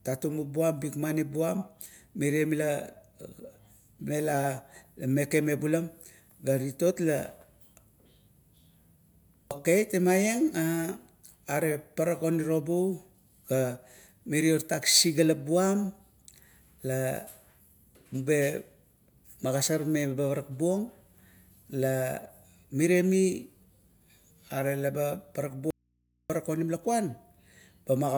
Tatimup buam, bikmanip buam mirie la meke mebulam. Titot la temaieng are paparak oirobu ga mirio tatak sisigalap buam la ba magosormeng meba parak buong. La miremi leba parak buong parak onim lukua ba